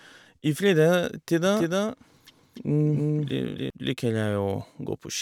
I frida tida li liker jeg å gå på